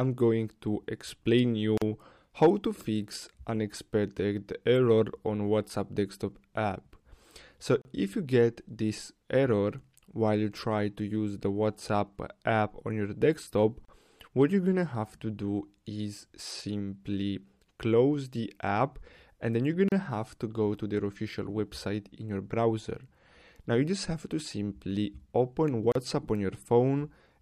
I'm going to explain you how to fix unexpected error on WhatsApp desktop app. So if you get this error while you try to use the WhatsApp app on your desktop, what you're gonna have to do is simply close the app and then you're gonna have to go to their official website in your browser. Now you just have to simply open WhatsApp on your phone